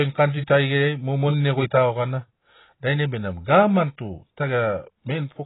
kantri tari geriai mo moni ne goitago gana dainai benamo gavamani tu gita gera main fo-